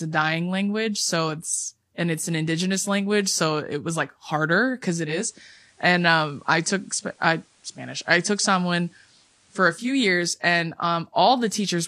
a dying language. So it's, and it's an indigenous language. So it was like harder because it is. And um, I took I, Spanish, I took Samoan for a few years, and um, all the teachers